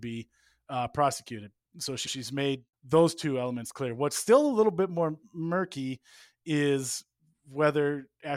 be uh, prosecuted. So she's made those two elements clear. What's still a little bit more murky is whether Ashley